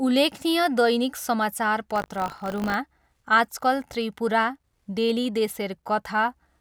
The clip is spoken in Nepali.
उल्लेखनीय दैनिक समाचारपत्रहरूमा आजकल त्रिपुरा, डेली देशेर कथा,